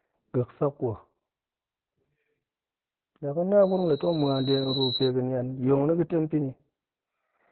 gagsak kwa la ga̱ na gurum tong muan de ga̱ru pe ga̱nian yong ni ga̱ tem pa̱ni